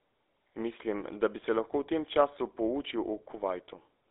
Mislim, da bi se lahko v tem času poučil o Kuvajtu.